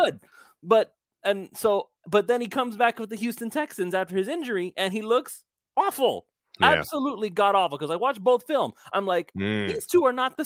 good. But, and so, but then he comes back with the Houston Texans after his injury and he looks awful. Yeah. Absolutely god awful because I watched both film. I'm like, mm. these two are not the